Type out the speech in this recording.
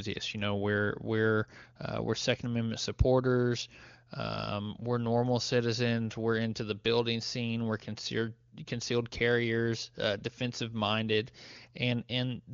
enthusiasts. You know, we're we're uh, we're Second Amendment supporters. Um, we're normal citizens. We're into the building scene. We're considered concealed carriers, uh, defensive minded, and and